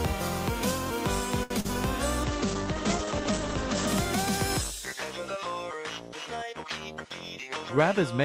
Grab as many